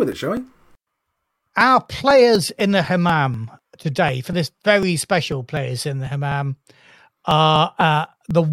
with it, shall we? Our players in the hammam today for this very special players in the Hammam um, are uh, the